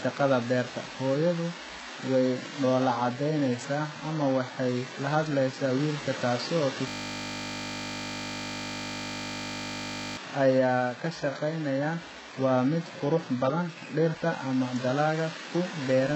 shaqada beerta. Hooyadu way dhoola cadeynaysaa ama waxay la hadlaysaa wiilka, taasoo ay ka shaqaynayaan waa mid qurux badan, dhirta ama dalagga ku